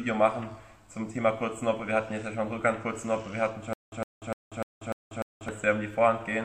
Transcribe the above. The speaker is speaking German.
Video machen zum Thema Kurznopper. Wir hatten jetzt ja schon Rückhand-Kurznopper, wir hatten schon speziell um die Vorhand gehen.